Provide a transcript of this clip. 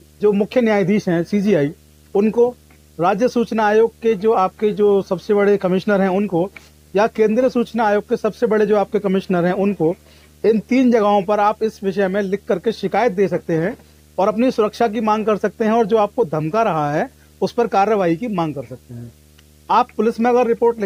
जो मुख्य न्यायाधीश हैं सीजीआई उनको राज्य सूचना आयोग के जो आपके जो सबसे बड़े कमिश्नर हैं उनको या केंद्रीय सूचना आयोग के सबसे बड़े जो आपके कमिश्नर हैं उनको इन तीन जगहों पर आप इस विषय में लिख करके शिकायत दे सकते हैं और अपनी सुरक्षा की मांग कर सकते हैं और जो आपको धमका रहा है उस पर कार्रवाई की मांग कर सकते हैं आप पुलिस में अगर रिपोर्ट